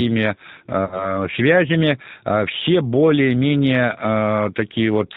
э, связями э, все более-менее э, такие вот